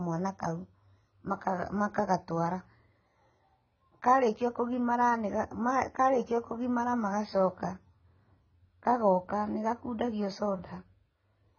kamwana kau, makagatwara. Karĩkio kũgimara nĩ karĩkia kũgimara magacoka. Gagoka, níĩgakundagio soda.